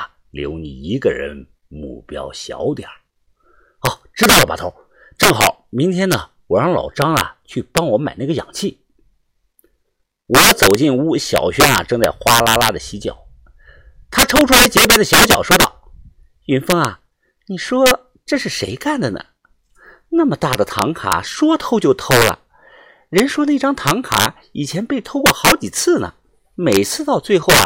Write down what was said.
留你一个人目标小点儿。知道了，把头。正好明天呢，我让老张啊去帮我买那个氧气。我走进屋，小轩啊正在哗啦啦的洗脚，他抽出来洁白的小脚，说道：“云峰啊，你说这是谁干的呢？那么大的唐卡，说偷就偷了。人说那张唐卡以前被偷过好几次呢，每次到最后啊